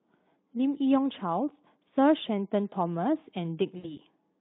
Lim Yi Yong Charles Sir Shenton Thomas and Dick Lee